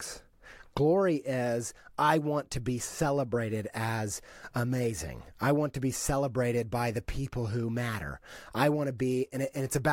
Glory is, I want to be celebrated as amazing. I want to be celebrated by the people who matter. I want to be, and, it, and it's about